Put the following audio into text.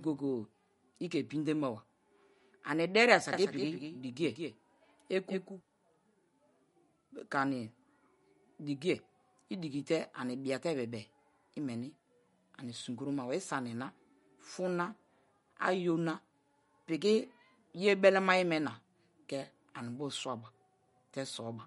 goye-goye ike̱ pinde̱ maba. Ani̱ dariye̱ saki i̱ piki dikiye̱, eku ke̱ ani̱ di̱kiye̱ idikite ani biatebe be̱e̱ imeni ani si̱n koromaba, sani na. fon na, ayo na piki ye̱ be̱le̱ maye̱ me̱ na anibio suwaba te̱ sawba